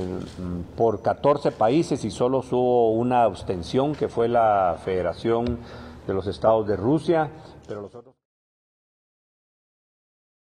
por 14 países y solo hubo una abstención que fue la Federación de los Estados de Rusia, pero los otros 14 países del Consejo